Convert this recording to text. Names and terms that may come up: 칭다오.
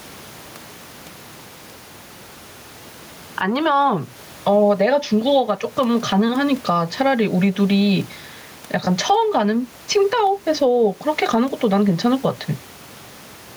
아니면, 어, 내가 중국어가 조금 가능하니까 차라리 우리 둘이 약간 처음 가는 칭다오 해서 그렇게 가는 것도 난 괜찮을 것 같아.